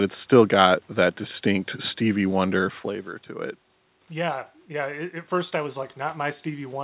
it's still got that distinct Stevie Wonder flavor to it yeah, yeah. It, at first, I was like, "Not my Stevie Wonder,"